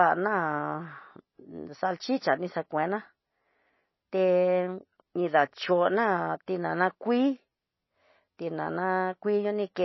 nguana há salchicha nixakuena, hé ni dachona tinana kui ninana kuixo nike